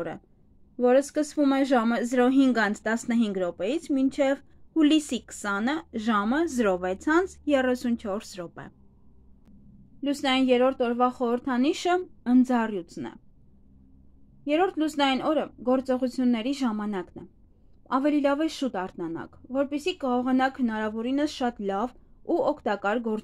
օրը, որը սկսվում է ժամը 05:15 րոպեից մինչև հուլիսի 20-ը ժամը 06:34 րոպե։ Լուսնային 3-րդ օրվա խորհրդանիշը ընձառյուծն է։ Երրորդ լուսնային օրը գործողությունների ժամանակն է ավելի լավ է շուտ արթնանաք, որpիսի կարողանաք հնարավորինս շատ լավ ու օգտակար